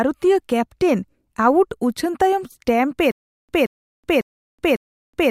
ᱵᱷᱟᱨᱚᱛᱤᱭᱟᱹ captain out ᱩᱪᱷᱟᱹᱱ ᱛᱟᱭᱚᱢ ᱥᱴᱟᱢᱯ ᱮ